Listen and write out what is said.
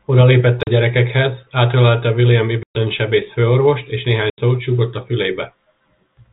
Odalépett a gyerekekhez, átölelte William Ibadan sebész főorvost és néhány szót súgott a fülébe.